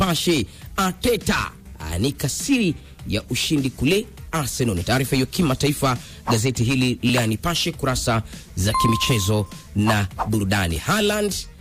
Nipashe. Ateta anika siri ya ushindi kule Arsenal. Ni taarifa hiyo kimataifa, gazeti hili la Nipashe kurasa za kimichezo na burudani. Haaland